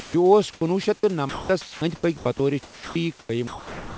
اوس کُنوُہ شیٚتھ نَمتس أندۍ پٔکۍ بطور چُھٹی قٲیِم کرنہٕ